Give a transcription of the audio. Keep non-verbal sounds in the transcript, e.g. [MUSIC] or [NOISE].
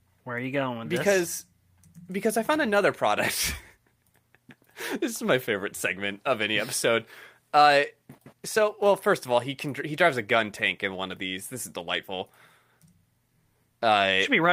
Where are you going with because, this? Because because I found another product. [LAUGHS] [LAUGHS] this is my favorite segment of any episode. Uh, so well, first of all, he can he drives a gun tank in one of these. This is delightful. Uh, should be riding